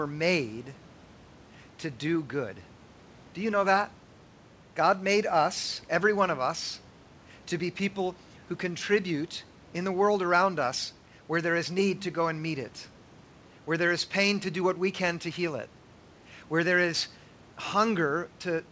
made to do good. Do you know that? God made us, every one of us, to be people who contribute in the world around us where there is need to go and meet it, where there is pain to do what we can to heal it, where there is hunger to,